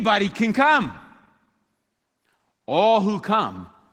anybody can come. All who come